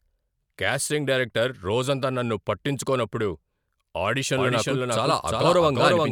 casting director రోజంతా నన్ను పట్టించుకోనప్పుడు ఆడిషన్లో నాకు చాలా అగౌరవంగా